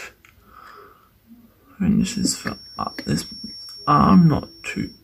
And this is for uh, this. I'm not too.